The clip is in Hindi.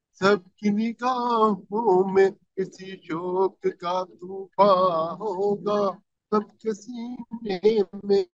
सबकी निगाहों में किसी शोक का तूफा होगा सबके सीने में